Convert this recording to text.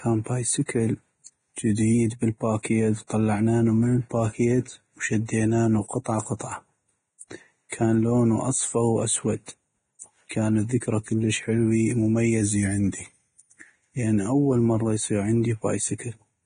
كان بايسكل جديد بالباكيت طلعنانو من الباكيت وشدينانو قطعة قطعة ، كان لونو اصفغ واسود ، كانت ذكرى كلش حلوي ومميزي عندي لأن اول مرة يصيغ عندي بايسكل.